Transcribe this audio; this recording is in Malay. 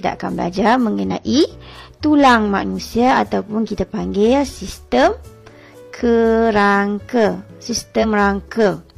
kita akan belajar mengenai tulang manusia ataupun kita panggil sistem kerangka sistem rangka